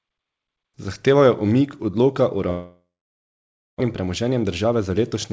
Zahtevajo umik odloka o premoženjem države za letošnje